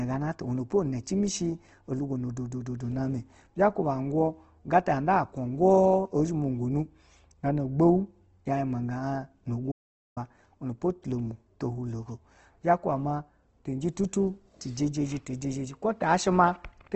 gana tao wenepo ine cimishi dungo ododo gana atao dodoname, izakube u̱gu gata anda hugu ezhomogonu ugbowu ya manga eng no ogogozo uba wenppo tu lomu to hulago biza kuba cinji tijeje jitieji, ho yahse ma